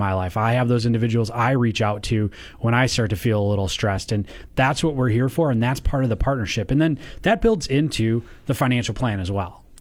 my life. I have those individuals I reach out to when I start to feel a little stressed. And that's what we're here for. And that's part of the partnership. And then that builds into the financial plan as well.